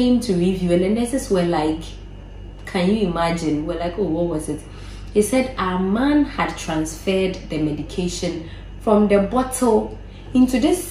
to review, and the nurses were like, "Can you imagine?" We're like, "Oh, what was it?" He said our man had transferred the medication from the bottle into this